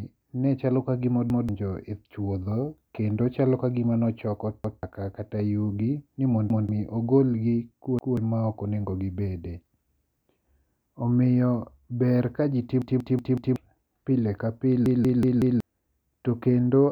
ne chalo kagima odonjo e chuodho kendo chalo kagima nochoko taka kata yugi ni mondo mi ogolgi kuonde ma ok onego gibedie. Omiyo ber ka ji timo ga ler pile ka pile. To kendo